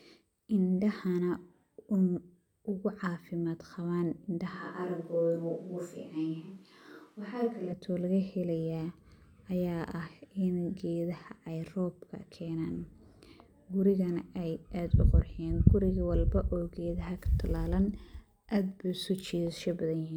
hindhahaana ugu caafimaad qabaan hindhaha aragoodana u ficaanyahay. Waxaa kaleeto laga heleyaa ayaa ah in geedaha ai roobka keenaan gurigana ai aad u qurxiyaan. Guri walba oo geedaha ka talaalan aad buu u soo jiidasha badan